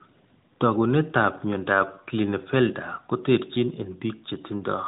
Taakunetaab myondap Klinefelter koterchin en biik chetindo.